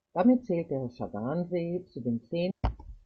Damit zählt der Chagan-See zu den zehn